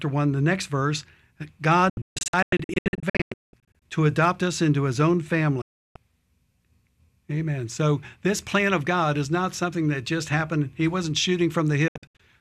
1, the next verse, God decided in advance to adopt us into his own family. Amen. So, this plan of God is not something that just happened. He wasn't shooting from the hip.